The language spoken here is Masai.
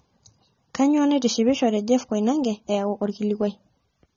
kanyoo naitishipisho te jeff koinange eyau olkilikuai